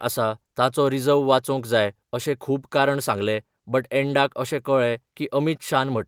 आसा, तांचो रिझव वाचोंक जाय अशें खूब कारण सांगलें बट एंडाक अशें कळें की अमीत शान